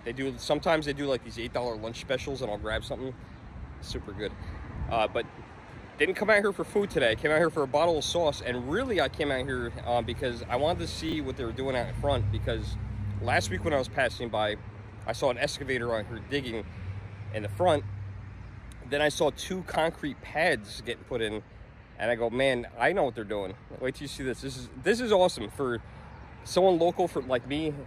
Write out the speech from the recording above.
they do sometimes they do like these eight dollar lunch specials, and I'll grab something. Super good. Uh, but didn't come out here for food today. I came out here for a bottle of sauce, and really I came out here uh, because I wanted to see what they were doing out in front. Because last week when I was passing by, I saw an excavator on her digging in the front. Then I saw two concrete pads getting put in, and I go, man, I know what they're doing. Wait till you see this. This is this is awesome for someone local for like me.